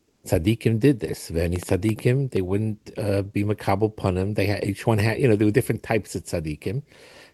tzaddikim did this. Very tzaddikim, they wouldn't uh, be makabel punim. They had each one had, you know, there were different types of tzaddikim.